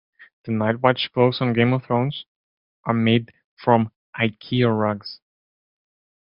The night watch cloaks on Game of Thrones are made from Ikea rugs.